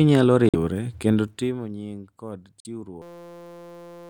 ginyalo riwre kendo timo nying’ kod chiwruok